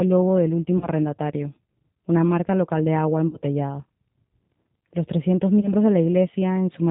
el logo del último arrendatario, una marca local de agua embotellada. Los 300 miembros de la Iglesia, en su